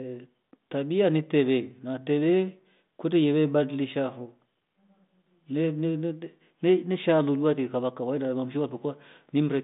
tabia ni teve na teve kute yeve badilisha vo ne- nenlole ne nisha loliwa ti kava kawaida namshiwa nduga ni